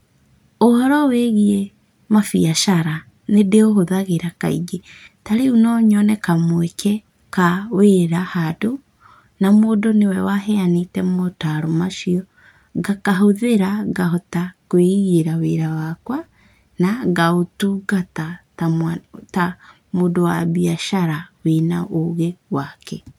Ũhoro wĩgiĩ mabiacara nĩ ndĩũhũthagĩra kaingĩ. Ta rĩu no nyone ka mweke ka wĩra handũ na mũndũ nĩwe waheanĩte motaaro macio, ngakahũthĩra ngahota kwĩigĩra wĩra wakwa na ngaũtungata ta mũndũ wa biacara wĩna ũgĩ wake.